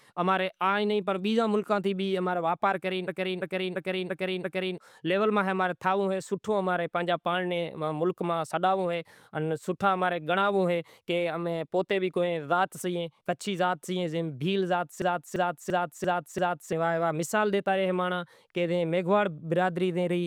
پسے اینے کنڑنک وہری